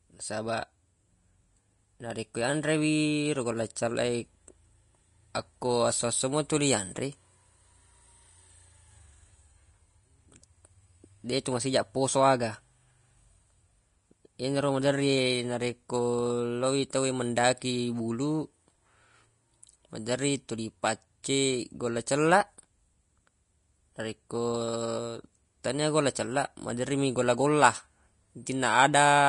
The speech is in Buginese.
nasabaq narekko yanrei ero golla cellaq e akko essso-esso mua tuli yanrei deq to masiga poso aga yenaro maderri narekko lowwi tawwe mendaki bulu maderri tuli pacce golla cellaq narekko tannia golla cellaq maderri mi golla-golla intinna ada.